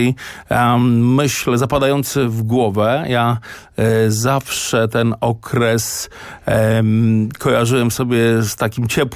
myśl zapadający w głowę. Ja e, zawsze ten okres kojarzyłem sobie z takim